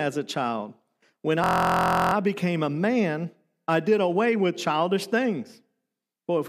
as a child. When I became a man, I did away with childish things. Boy, if